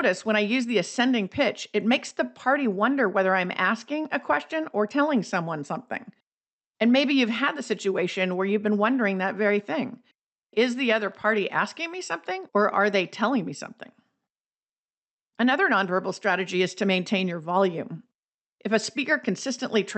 Notice when I use the ascending pitch, it makes the party wonder whether I'm asking a question or telling someone something. And maybe you've had the situation where you've been wondering that very thing. Is the other party asking me something or are they telling me something? Another nonverbal strategy is to maintain your volume. If a speaker consistently